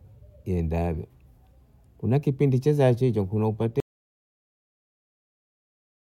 yaendavyo unakipindi chezaa hichohicho wenda upate